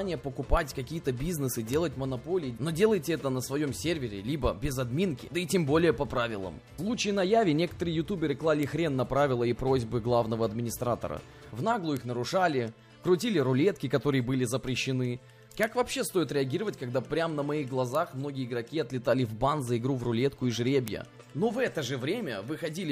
покупать какие-то бизнесы, делать монополии, но делайте это на своем сервере, либо без админки, да и тем более по правилам. В случае на Яве некоторые ютуберы клали хрен на правила и просьбы главного администратора. В наглую их нарушали, крутили рулетки, которые были запрещены, как вообще стоит реагировать, когда прямо на моих глазах многие игроки отлетали в бан за игру в рулетку и жребья? Но в это же время выходили